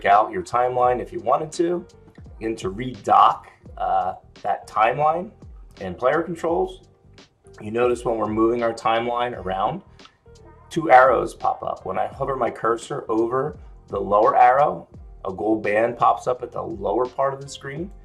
out your timeline if you wanted to, and to redock uh, that timeline and player controls. You notice when we're moving our timeline around, two arrows pop up. When I hover my cursor over the lower arrow, a gold band pops up at the lower part of the screen,